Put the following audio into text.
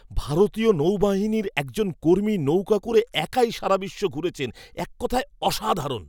ভারতীয় নৌবাহিনীর একজন কর্মী নৌকা করে একাই সারা বিশ্ব ঘুরেছেন। এক কথায় অসাধারণ!